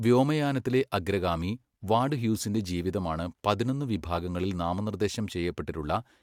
വ്യോമയാനത്തിലെ അഗ്രഗാമി വാഡ് ഹ്യൂസിന്റെ ജീവിതമാണ് പതിനൊന്ന് വിഭാഗങ്ങളിൽ നാമനിർദ്ദേശം ചെയ്യപ്പെട്ടിട്ടുള്ള